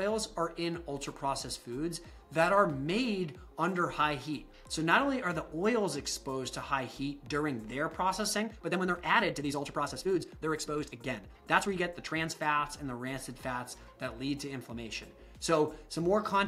oils are in ultra processed foods that are made under high heat. So not only are the oils exposed to high heat during their processing, but then when they're added to these ultra processed foods, they're exposed again. That's where you get the trans fats and the rancid fats that lead to inflammation. So, some more